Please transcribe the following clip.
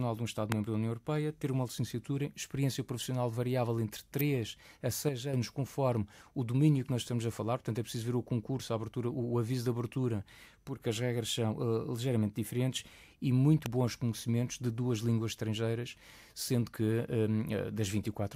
de um Estado-membro da União Europeia, ter uma licenciatura, experiência profissional variável entre 3 a 6 anos, conforme o domínio que nós estamos a falar, portanto é preciso ver o concurso, a abertura, o, o aviso de abertura, porque as regras são uh, ligeiramente diferentes, e muito bons conhecimentos de duas línguas estrangeiras, sendo que um, ah, das 24